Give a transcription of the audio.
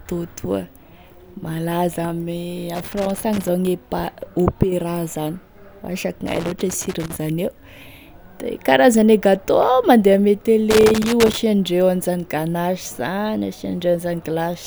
gâteau toa, malaza ame a France agny zao e pa- opéra zany vasa akognaia loatry e siron'izany eo, da karazane gâteau mandeha ame télé io asiandreo an'izany ganache zany asiandreo an'izany glaçage